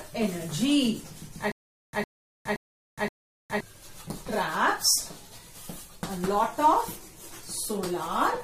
energy. traps a lot of solar